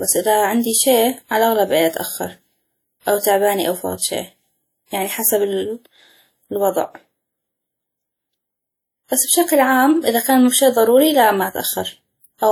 بس اذا عندي شي عل اغلب اي اتأخر او تعباني او فغد شي يعني حسب الوضع بس بشكل عام اذا كان شي ضروري لا ما اتأخر